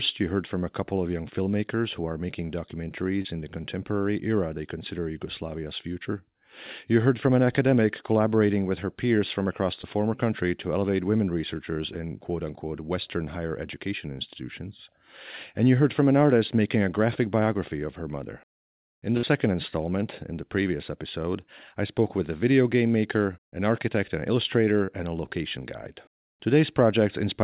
you heard from a couple of young filmmakers who are making documentaries in the contemporary era they consider Yugoslavia's future. You heard from an academic collaborating with her peers from across the former country to elevate women researchers in quote unquote Western higher education institutions. And you heard from an artist making a graphic biography of her mother. In the second installment, in the previous episode, I spoke with a video game maker, an architect and illustrator, and a location guide. Today's projects inspired